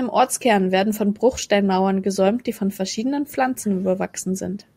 im Ortskern werden von Bruchsteinmauern gesäumt, die von verschiedenen Pflanzen bewachsen sind.